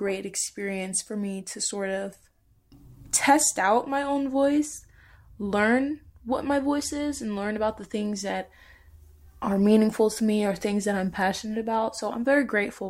great experience for me to sort of test out my own voice, learn what my voice is, and learn about the things that are meaningful to me or things that I'm passionate about. So I'm very grateful